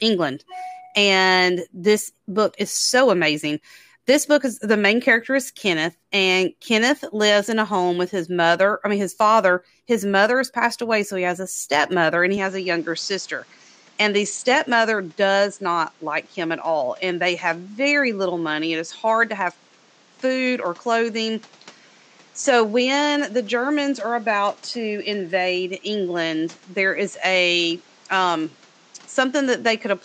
England. And this book is so amazing. This book is the main character is Kenneth, and Kenneth lives in a home with his mother. I mean, his father. His mother has passed away, so he has a stepmother and he has a younger sister. And the stepmother does not like him at all. And they have very little money. It is hard to have food or clothing. So when the Germans are about to invade England, there is a um, something that they could